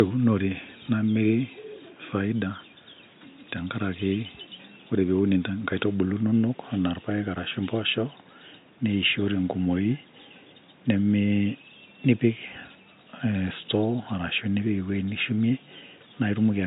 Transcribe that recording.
eunore namiri faida tenkaraki ore piun inkaitubulu inonok anaa irpaek arashu mpoosho neisho tenkumoi nemeeei neipik store arashu nipik ewueji nishumie naitumoki